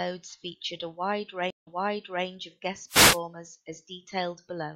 featured a wide range of guest performers, as detailed below.